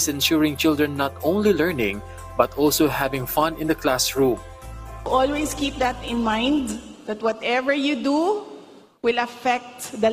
is ensuring children not only learning, but also having fun in the classroom. Always keep that in mind that whatever you do will affect the